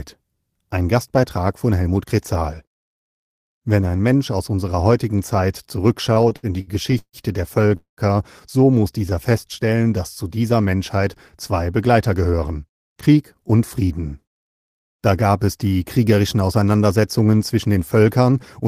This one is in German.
Ein Gastbeitrag von Helmut Kretzal. Wenn ein Mensch aus unserer heutigen Zeit zurückschaut in die Geschichte der Völker, so muss dieser feststellen, dass zu dieser Menschheit zwei Begleiter gehören: Krieg und Frieden. Da gab es die kriegerischen Auseinandersetzungen zwischen den Völkern und